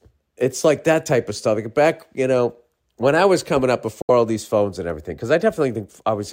it's like that type of stuff. Like back, you know, when I was coming up before all these phones and everything, because I definitely think, obviously,